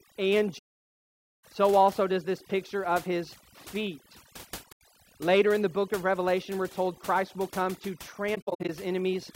and so also does this picture of his feet. Later in the book of Revelation, we're told Christ will come to trample his enemies